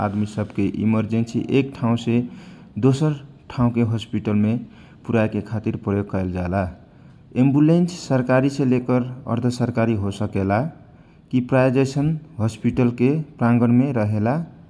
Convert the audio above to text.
आदमी सबके इमरजेन्सी एक ठाउँ से दोसर ठाउँ के होसपिटल मे लेजाय ला प्रयोग हो वेला एम्बुलेन्स सरकारी से लेकर अर्ध सरकारी हो सकेला जौन इ होसपिटल के प्रङगण रहेला